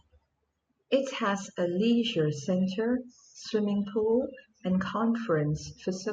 It has a leisure centre, swimming pool and conference